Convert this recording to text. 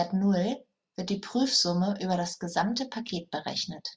Wert Null wird die Prüfsumme über das gesamte Paket berechnet.